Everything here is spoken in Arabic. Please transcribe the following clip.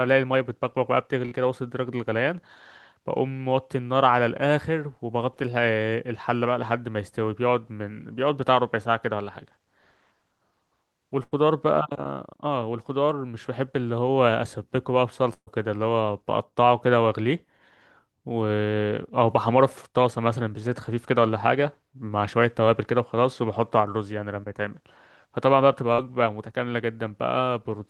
الاقي الميه بتبقبق بقى بتغلي كده وصلت درجه الغليان بقوم موطي النار على الآخر وبغطي الح- الحلة بقى لحد ما يستوي بيقعد من بيقعد بتاع ربع ساعة كده ولا حاجة والخضار بقى اه والخضار مش بحب اللي هو اسبكه بقى بصلصة وكده اللي هو بقطعه كده واغليه و... او بحمره في طاسة مثلا بزيت خفيف كده ولا حاجة مع شوية توابل كده وخلاص وبحطه على الرز يعني لما يتعمل فطبعا بقى بتبقى وجبة متكاملة جدا بقى بروتين